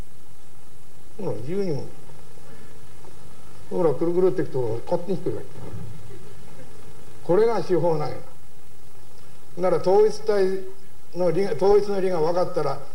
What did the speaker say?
ほら自由にもほらくるくるっていくと勝手に引っくり返ってこれが手法なんやなら統一体の理統一の理が分かったら